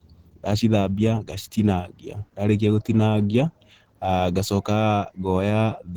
ndacithambia ngacitinangia. Ndarĩkia gũtinangia ngacoka ngoya